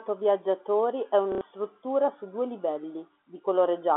viaggiatori è una struttura su due livelli, di colore